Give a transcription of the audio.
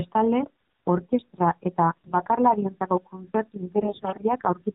Bestalde, orkestra eta bakarlarientzako kontzertu interesgarriak aurkitzen